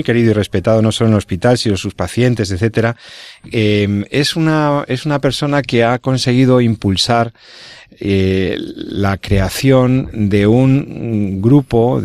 querido y respetado no solo en el hospital, sino sus pacientes, etcétera, em, es una es una persona que ha conseguido impulsar eh, la creación de un grupo,